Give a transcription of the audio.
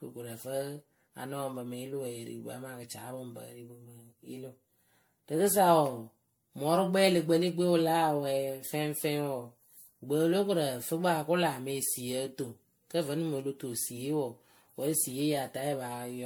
o koru ǝfɨ anɔpɔŋpǝ mɨ yɩlɩʊ erikpɨ amaa akɩcaapɔŋpǝ eri kpɨ mɨɨ yɩlɩʊ. Rɨkɨsa wɔɔ, mɔɔrʊkpɛɛlɩkpǝ le gbɨwe wɨ láa wɛɛ fɛŋfɛŋ wɔɔ, gbɨ o lóo koru ǝfɨ kpɨ a kʊlaa me esiyǝ o toŋ. Kǝ́ vǝ́nɨŋ mɨŋ o lo toŋ esiye wɔɔ, wǝ́ esiye ya ta yɨ paa